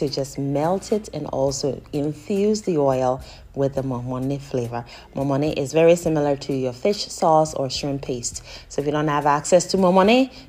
just melt it and also infuse the oil with the momoni flavor. Momoni is very similar to your fish sauce or shrimp paste. So if you don't have access to momoni,